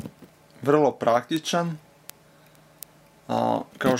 vrlo praktičan. kao